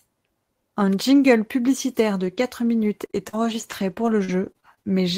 Un jingle publicitaire de quatre minutes est enregistré pour le jeu, mais